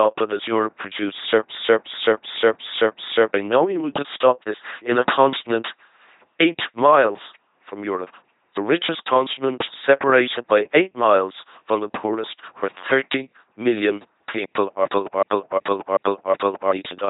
stop it as Europe produced surplus grain, knowing we could stop this in a continent eight miles from Europe, the richest continent separated by eight miles from the poorest, where 30 million people are to die